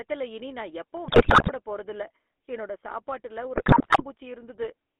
இடத்துல இனி நான் எப்பவுமே சாப்பிடப் போறதில்ல, என்னோட சாப்பாட்டுல ஒரு கரப்பான்பூச்சி இருந்தது.